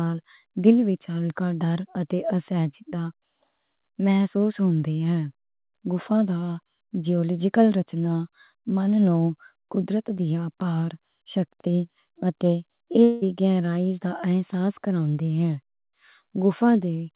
نال دل وِچ والا ڈر اتے اسہجتا محسوس ہوندی ہے۔ گُفا دی جیولوجیکل رچنا مینوں قدرت دی پَر شکتی اتے اس دی گہرائی دا احساس کرواندی ہے۔ گُفا دیاں